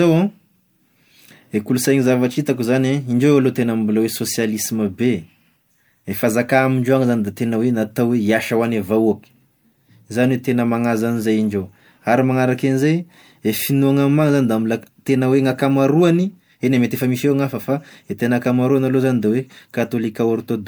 zao an, e kolosay zavatry hitako zany indreo aloha tena mbola hoe sôsialisma be e, e fanzaka amindreo any zany da tena hoe natao hoe hiasa hoagne vahoaka zany hoe tena manaza agn'izay indreo, ary magnaraky an'izay e finoagna amign'ao zany da mbola tena hoe gn'ankamaroagny, eny e mety efa misy eo gn'hafa fa ny tena ankamaroany aloha zany da hoe katôlika ôrtôdôksa